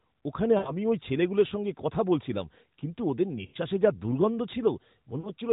ওখানে আমি ওই ছেলেগুলোর সঙ্গে কথা বলছিলাম কিন্তু ওদের নিঃশ্বাসে যা দুর্গন্ধ ছিল। মনে হচ্ছিল